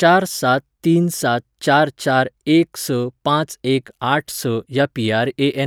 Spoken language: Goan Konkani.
चार सात तीन सात चार चार एक स पांच एक आठ स ह्या पीआरएएन